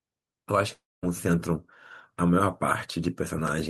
Eu acho concentram a maior parte de personagens